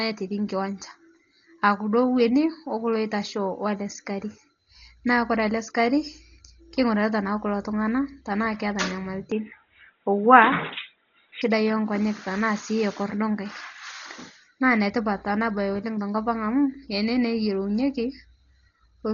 yote cs) ootii nkiwanjaa, aah kuloo ooh ooweni ookulo loitashoo walee sikarii naa kore alee sikarii keng'urata naa kuloo tung'ana tanaa keata nyamalitin naua shidai eenkonyek tanaa sii ekordoo nkaiek, naa netipat anabai oleng tokopang' amuu enee naa eyelonyeki